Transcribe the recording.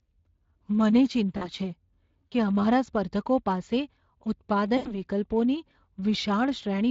મને ચિંતા છે કે અમારા સ્પર્ધકો પાસે ઉત્પાદન વિકલ્પોની વિશાળ શ્રેણી